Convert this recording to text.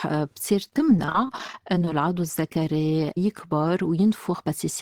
آه، بتصير تمنع انه العضو الذكري يكبر وينفخ بس يصير